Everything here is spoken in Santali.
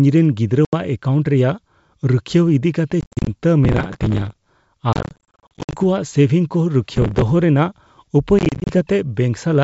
ᱤᱧᱨᱮᱱ ᱜᱤᱫᱽᱨᱟᱹᱣᱟᱜ ᱮᱠᱟᱣᱩᱱᱴ ᱨᱮᱭᱟᱜ ᱨᱩᱠᱷᱟᱹᱭᱤ ᱤᱫᱤ ᱠᱟᱛᱮ ᱪᱤᱱᱛᱟᱹ ᱢᱮᱱᱟᱜ ᱛᱤᱧᱟᱹ ᱟᱨ ᱩᱱᱠᱩᱣᱟᱜ ᱥᱮᱵᱷᱤᱝ ᱠᱚ ᱨᱩᱠᱷᱤᱭᱟᱹᱣ ᱫᱚᱦᱚ ᱨᱮᱱᱟᱜ ᱩᱯᱟᱹᱭ ᱤᱫᱤ ᱠᱟᱛᱮᱜ ᱵᱮᱝᱠ ᱥᱟᱞᱟᱜ